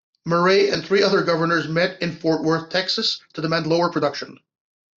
Murray and three other governors met in Fort Worth, Texas to demand lower production.